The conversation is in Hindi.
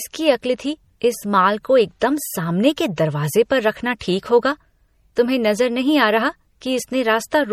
किसकी अक्ल थी कि इस माल को एकदम सामने के दरवाज़े पर रखना ठीक होगा? तुम्हें नज़र नहीं आ रहा कि इसने रास्ता